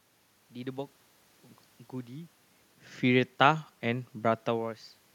Deodeok Fritada and Bratwurst